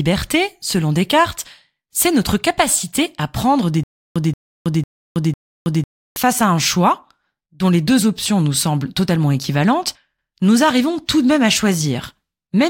liberté, selon Descartes, c'est notre capacité à prendre des face à un choix, dont les deux options nous semblent totalement équivalentes, nous arrivons tout de même à choisir, même